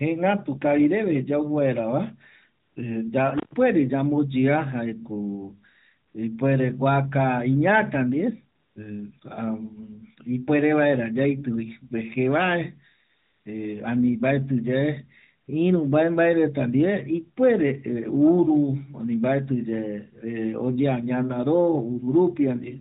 jengatu kavi reve yau vaerava ipuere yamboyea jaeko ipuere guaka iñaka ndie ipuere vaera yaitƚvi pƚpe jevae ani mbaetƚ yae iru mbae mbae reta ndie ipuere uru ani mbaetƚyae oyea ñanaro ururupia ndie